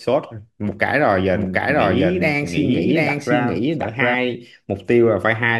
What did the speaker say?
sốt một cái rồi giờ nghĩ đang suy nghĩ đặt ra phải hai mục tiêu là phải hai